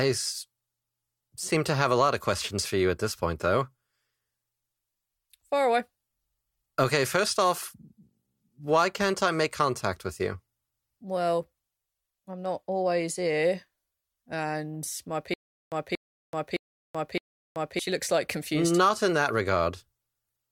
s- seem to have a lot of questions for you at this point, though. Far away. Okay, first off, why can't I make contact with you? Well, I'm not always here, and my people She looks like confused. Not in that regard.